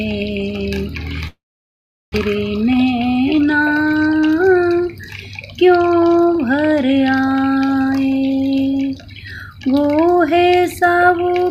तेरे नैना क्यों घर आए वो है सब